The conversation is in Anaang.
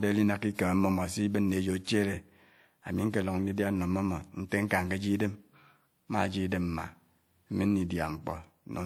dè èlĩ dáká ikèm ámmò mò, so bén né éyò áchièlè ámi nkè lòng ndidiá nó mmòmò ntè nkà nkè jiè idèm, má jié idèm mmá ámi ndidiá mkpò nuk